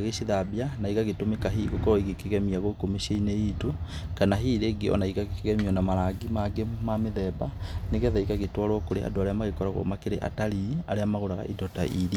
magagĩithambia na igatũmĩka hihi ikorwe ikĩgemia gukũ mĩciĩnĩ itũ ,kana hihi iria ingĩ igakĩgemio na marangi mangĩ ma mĩthemba nĩgetha igagĩtwarwo kũrĩa andũ arĩa makoragwo ta atarii magũraga indo ta iria.